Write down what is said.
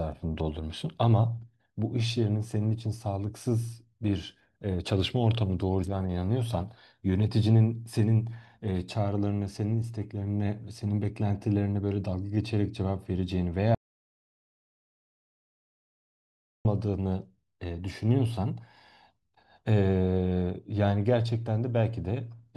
zarfını doldurmuşsun. Ama bu iş yerinin senin için sağlıksız bir e, çalışma ortamı doğuracağına inanıyorsan, yöneticinin senin e, çağrılarına, senin isteklerine, senin beklentilerine böyle dalga geçerek cevap vereceğini veya olmadığını e, düşünüyorsan, ee, yani gerçekten de belki de